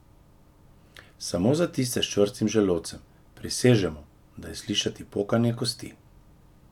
Samo za tiste s čvrstim želodcem, prisežemo, da je slišati pokanje kosti!